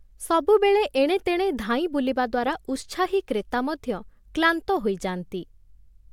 ସବୁବେଳେ ଏଣେତେଣେ ଧାଇଁବୁଲିବା ଦ୍ଵାରା ଉତ୍ସାହୀ କ୍ରେତା ମଧ୍ୟ କ୍ଳାନ୍ତ ହୋଇଯାନ୍ତି ।